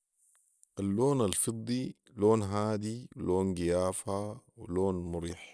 اللون الفضي لون هادي و لون قيافه لون مريح